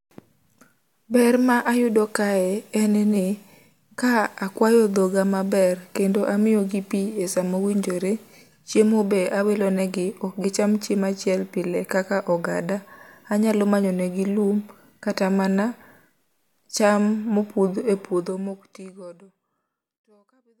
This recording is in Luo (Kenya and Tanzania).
Ber ma ayudo kae en ni, ka akwayo dhoga maber, kendo amiyo gi pi e sama owinjore, chiem be awilonegi. Ok gicham chiemo chiel pile kaka ogada. Anyalo manyo negi lum, kata mana cham mopudh e puodho ma ok ti godo. To ka apidhogi